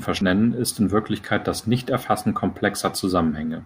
Menschenverstand nennen, ist in Wirklichkeit das Nichterfassen komplexer Zusammenhänge.